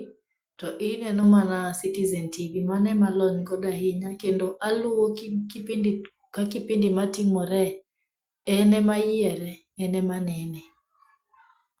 to ineno mana citizen TV manoemalony godo ahinya kendo aluwo kipindi ka kipindi matimore, enemayiere, enemanene.